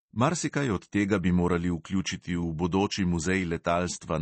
Marsikaj od tega bi morali vključiti v bodoči muzej letalstva